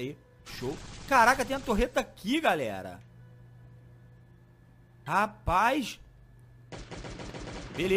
aí. Show. Caraca, tem a torreta aqui, galera. Rapaz. Beleza,